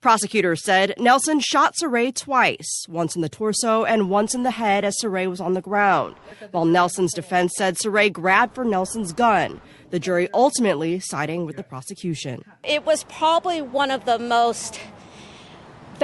Prosecutors said Nelson shot Sarey twice, once in the torso and once in the head as Sarey was on the ground, while Nelson's defense said Sarey grabbed for Nelson's gun, the jury ultimately siding with the prosecution. It was probably one of the most